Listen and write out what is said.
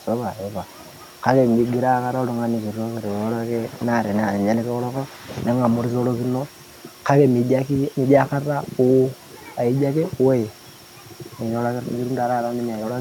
,kake migiroo aikata oltungani botor etu iroroki